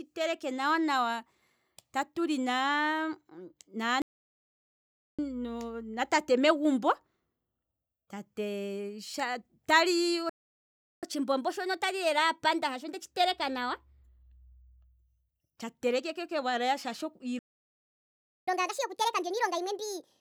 tatu li naa- naa noo natate megumbi, tate tali otshithima shoka shaashi ondetshi teleka nawa, iilonga mbyono yoku teleka iilonga